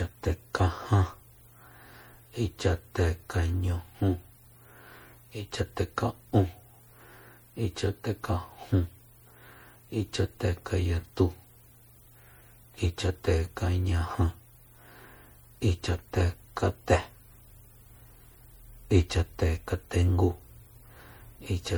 Ichatekajan ichatekañuju ichateka'un ichatekajun ichatekanyatu ichatekajin ichatekañaja ichatekate ichate katengu